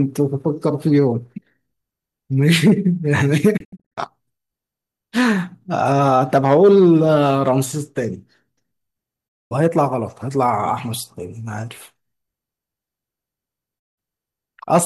كنت بفكر فيهم ماشي. يعني آه طب هقول آه، رمسيس التاني وهيطلع غلط هيطلع احمس التاني انا عارف